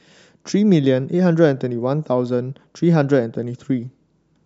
three million eight hundred and twenty One Thousand three hundred and twenty three